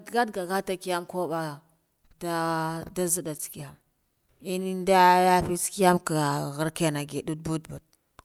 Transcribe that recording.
ngat ngat kiyan kubba nda da nzidda tsekiya inan da fi tskiyan ka kharkinan but